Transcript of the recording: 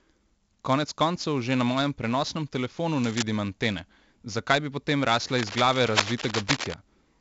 Konec koncev, že na mojem prenosnem telefonu ne vidim antene, zakaj bi potem rasla iz glave razvitega bitja?